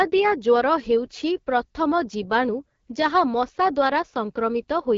ହଳଦିଆ ଜ୍ୱର ହେଉଛି ପ୍ରଥମ ଜୀବାଣୁ ଯାହା ମଶା ଦ୍ଵାରା ସଂକ୍ରମିତ